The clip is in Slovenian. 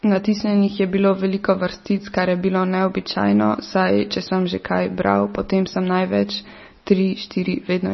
Natisnjenih je bilo veliko vrstic, kar je bilo neobičajno, saj če sem že kaj bral, potem sem največ tri, štiri vedno